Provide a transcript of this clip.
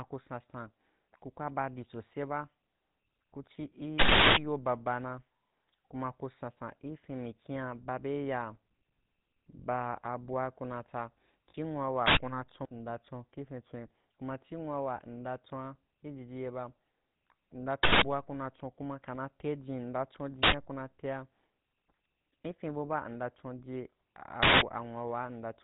ku sansan kuka baɗī sose ba ku chi i yobaba na kum ku sansan i fin mikyin a ba be iyaa baa abua ku na tsa chī nwuawa ku na chun nda chun kifitswin kuma chi nwua wa mn da chori a ki jiji ye ba mnda cho bua kuna chon kuma kana tejin mnda chon jin’a kuna tea ifin buba m nda chonju nwuawa m nda